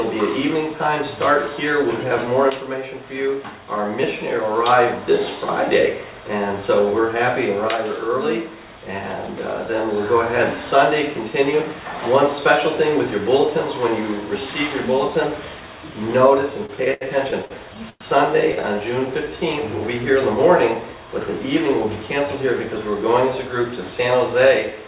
be an evening time start here. We'll have more information for you. Our missionary arrived this Friday, and so we're happy to arrive early. And uh, then we'll go ahead Sunday, continue. One special thing with your bulletins, when you receive your bulletins, notice and pay attention. Sunday on June 15th, we'll be here in the morning, but the evening will be canceled here because we're going as a group to San Jose.